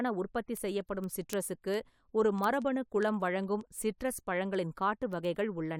உற்பத்தி செய்யப்படும் சிட்ரஸுக்கு ஒரு மரபணு-குளம் வழங்கும் சிட்ரஸ் பழங்களின் காட்டு வகைகள் உள்ளன.